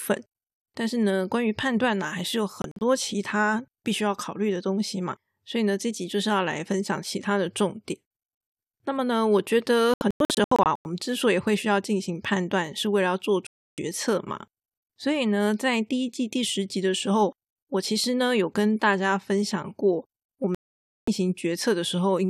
分，但是呢，关于判断呢，还是有很多其他必须要考虑的东西嘛。所以呢，这集就是要来分享其他的重点。那么呢，我觉得很多时候啊，我们之所以会需要进行判断，是为了要做出决策嘛。所以呢，在第一季第十集的时候，我其实呢有跟大家分享过，我们行决策的时候应